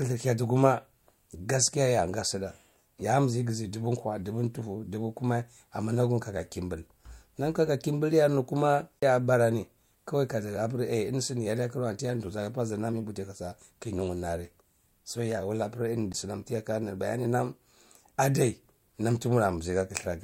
hya doku ma gaskiya yanga sidar, ya mizi ngzi dubu kwa, dubu, dubu kumeh ama lakum kaka kimbil, nam kaka kimbil yar ni kuma tiya bara ni, kawai kazi hapir eh eni sini yadiya kir wa ani tiya lusi azi pasir na miputi kasa kinuwa narri. Soya wula apir nda sinan tiyaka nir bayani nam adai nam timura mizi yar kitir